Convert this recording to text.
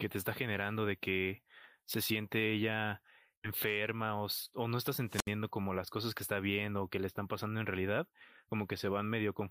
que, te está generando de que se siente ella enferma o, o, no estás entendiendo como las cosas que está viendo o que le están pasando en realidad, como que se van medio